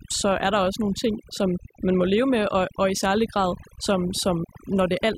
så er der også nogle ting, som man må leve med, og, og i særlig grad, som, som når det altid